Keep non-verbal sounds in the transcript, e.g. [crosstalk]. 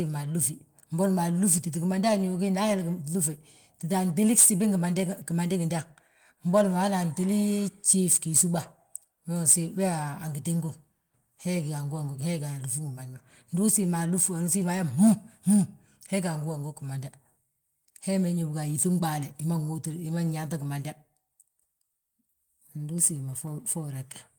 anlúfi boli mo anlúfi titi gimanda añuugi, boli mo nda ayali tita anŋtili gsibi gimandi gindaŋ, mboli mo hana gtili gjiif gii suba, he waa angi teengu. He hi ga angúwangug, he gí yíŧi gimandi ma, ndu usiimu anlúŧi, anyaa, [unintelligible] he ga angúwangug gimanda, he ha ñób ga a yíŧi nɓaale, hi ma nŋóotir, hi ma nyaanti gimanda, ndu usiimma fo urege.